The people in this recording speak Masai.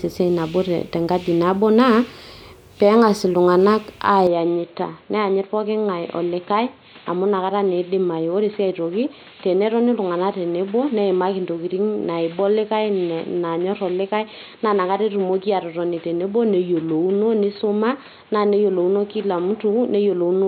esiai nabo te nkaji nabo naa pee eng`as iltung`anak ayanyita. Neyanyit poki ng`ae olikae amu inakata naa idimayu. Ore sii aitoki tenetoni iltung`anak tenebo neimaki ntokitin naiba olikae, naanyorr olikae. Naa ina kata etumoki aatotoni tenebo neyiolouno neisuma, naa neyiolouno kila mtu neyiolouno